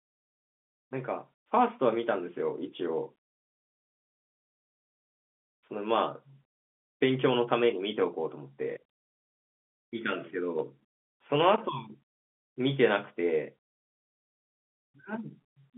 なんか、ファーストは見たんですよ、一応。その、まあ、勉強のために見ておこうと思って、見たんですけど、その後、見てなくて、なん